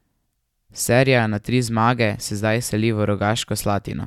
Serija na tri zmage se zdaj seli v Rogaško Slatino.